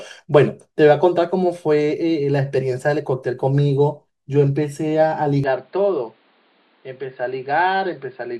bueno, te voy a contar cómo fue eh, la experiencia del cóctel conmigo. Yo empecé a a ligar todo. Empecé a ligar, empecé a